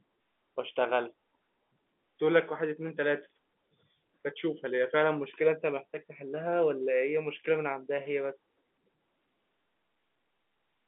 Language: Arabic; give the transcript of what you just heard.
واشتغل تقول لك واحد اتنين تلاتة فتشوف هل هي فعلا مشكلة انت محتاج تحلها ولا هي مشكلة من عندها هي بس